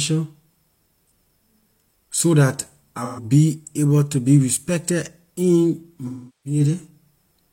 so that I be able to be respected in my community